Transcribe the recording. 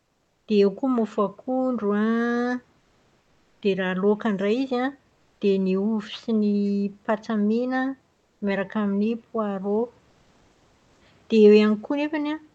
dia eo koa ny mofo akondro an. Dia raha laoka indray izy an, dia ny ovy sy ny patsa mena miaraka amin'ny poireau. Dia eo ihany koa nefany an,